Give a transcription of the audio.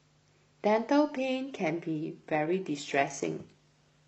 dental pain can be very distressing